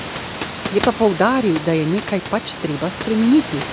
Je pa poudaril, da je nekaj pač treba spremeniti.